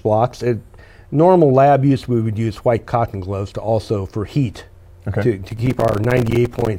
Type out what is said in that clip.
blocks. At normal lab use, we would use white cotton gloves to also for heat okay. to, to keep our 98.6